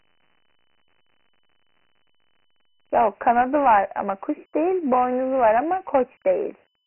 Yok, kanadı var ama kuş değil. Boynuzu var ama koç değil.